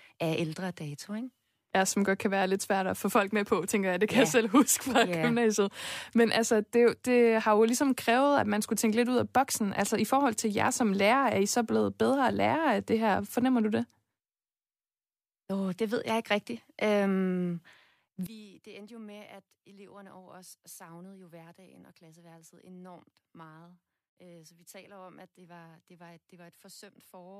er ældre dato, ikke? Ja, som godt kan være lidt svært at få folk med på, tænker jeg. Det kan ja. jeg selv huske fra ja. gymnasiet. Men altså, det, det har jo ligesom krævet, at man skulle tænke lidt ud af boksen. Altså, i forhold til jer som lærer, er I så blevet bedre lærere af det her? Fornemmer du det? Jo, oh, det ved jeg ikke rigtigt. Øhm, vi, det endte jo med, at eleverne over os savnede jo hverdagen og klasseværelset enormt meget. Øh, så vi taler om, at det var, det var, et, det var et forsømt forår,